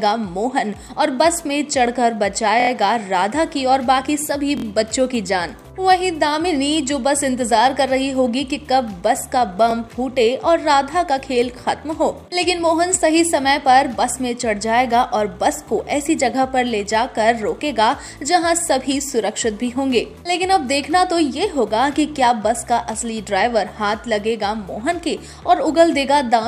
मोहन और बस में चढ़कर बचाएगा राधा की और बाकी सभी बच्चों की जान वहीं दामिनी जो बस इंतजार कर रही होगी कि कब बस का बम फूटे और राधा का खेल खत्म हो लेकिन मोहन सही समय पर बस में चढ़ जाएगा और बस को ऐसी जगह पर ले जाकर रोकेगा जहां सभी सुरक्षित भी होंगे लेकिन अब देखना तो ये होगा कि क्या बस का असली ड्राइवर हाथ लगेगा मोहन के और उगल देगा